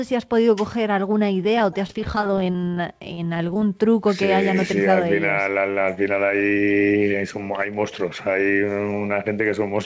si has podido coger alguna idea o te has fijado en, en algún truco que hayan utilizado al final, Al, final hay, hay, hay monstruos, hay una gente que son monstruos